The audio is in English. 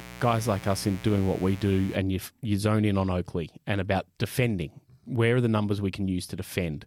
guys like us in doing what we do and you, you zone in on Oakley and about defending. Where are the numbers we can use to defend?